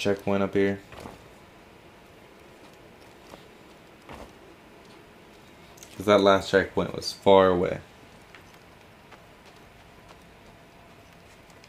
checkpoint up here. Because that last checkpoint was far away.